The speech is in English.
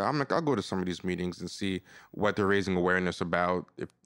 I'm like, I'll go to some of these meetings and see what they're raising awareness about, if